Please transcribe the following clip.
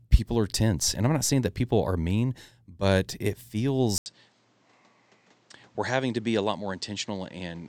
People are tense, and I'm not saying that people are mean, but it feels we're having to be a lot more intentional and